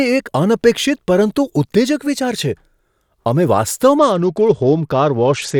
એક અનપેક્ષિત પરંતુ ઉત્તેજક વિચાર છે! અમે વાસ્તવમાં અનુકૂળ હોમ કાર વોશ